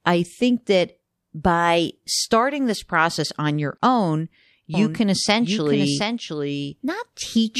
I think that by starting this process on your own, you can essentially not teach